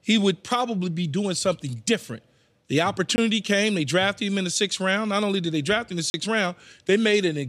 He would probably be doing something different. The opportunity came. They drafted him in the sixth round. Not only did they draft him in the sixth round, they made an